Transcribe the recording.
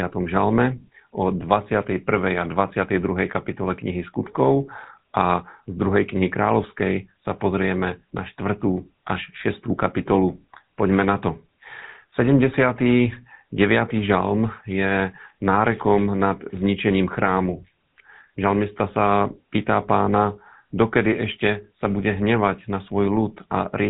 žalme, o 21. a 22. kapitole knihy Skutkov a z druhej knihy Kráľovskej sa pozrieme na 4. až 6. kapitolu. Poďme na to. 79. žalm je nárekom nad zničením chrámu. Žalmista sa pýta pána, dokedy ešte sa bude hnevať na svoj ľud a